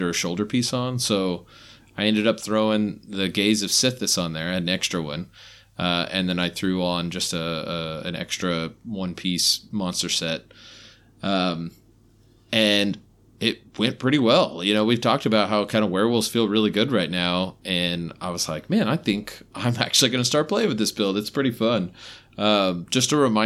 or a shoulder piece on, so I ended up throwing the Gaze of Sithis on there, an extra one. Uh, and then I threw on just a, a an extra one piece monster set. Um, and it went pretty well. You know, we've talked about how kind of werewolves feel really good right now, and I was like, man, I think I'm actually going to start playing with this build. It's pretty fun. Um, just a reminder